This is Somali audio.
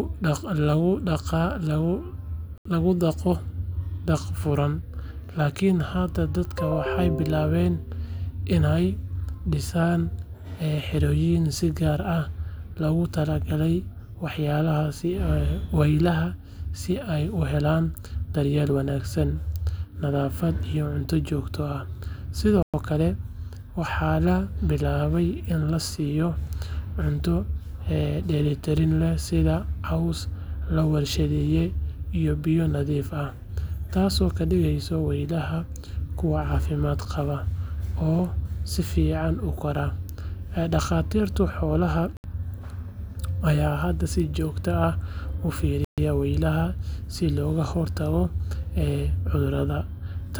dhaqo daaq furan. Laakiin hadda dadka waxay bilaabeen inay dhisaan xerooyin si gaar ah loogu talagalay waylaha si ay u helaan daryeel wanaagsan, nadaafad iyo cunto joogto ah. Sidoo kale waxaa la bilaabay in la siiyo cunto dheellitiran sida caws la warshadeeyay iyo biyo nadiif ah, taasoo ka dhigeysa waylaha kuwo caafimaad qaba oo si fiican u koraa. Dhakhaatiirta xoolaha ayaa hadda si joogto ah u fiiriya waylaha si looga hortago cudurada.